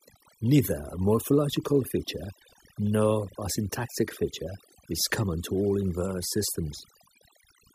Neither a morphological feature nor a syntactic feature is common to all inverse systems.